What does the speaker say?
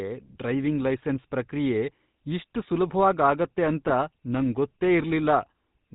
driving licence ಪ್ರಕ್ರಿಯೆ ಇಷ್ಟ್ ಸುಲ್ಭವಾಗ್ ಆಗತ್ತೆ ಅಂತ ನಂಗ್ ಗೊತ್ತೇ ಇರ್ಲಿಲ್ಲ,